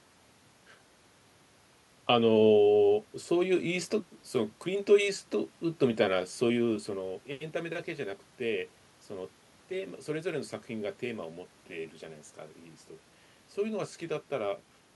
あのーそういうイースト、そのクリント・イーストウッドみたいな、そういうそのエンタメだけじゃなくて、そのテーマ、それぞれの作品がテーマを持っているじゃないですか、イースト。そういうのが好きだったら、あ